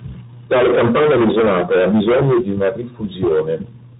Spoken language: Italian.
Tale campana è lesionata e ha bisogno di una rifusione.